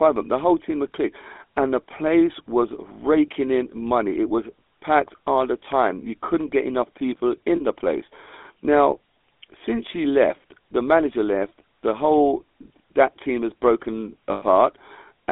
five of them, the whole team were clicked, and the place was raking in money. It was packed all the time. You couldn't get enough people in the place. Now, since she left, the manager left, the whole that team is broken apart,